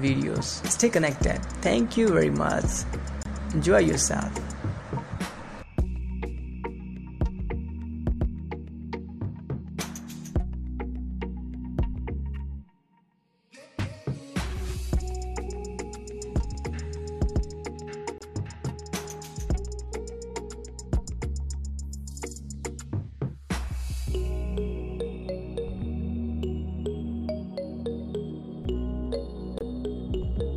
videos. Stay connected. Thank you very much. Enjoy yourself.